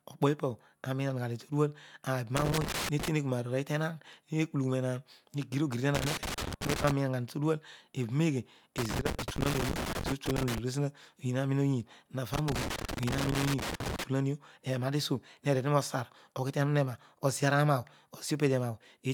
ibanauony olo uete uoun ara nou tangan nekpulu aghu menaan negir ogri tenaan nikeya ipa ami oono gha dio todual ebuneghe ezira euuau oolo oyin anin oyin hava noghigh oyun amim oyinu utuianilo